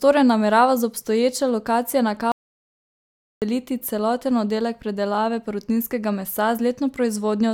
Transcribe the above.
namerava z obstoječe lokacije na Kalu preseliti celoten oddelek predelave perutninskega mesa z letno proizvodnjo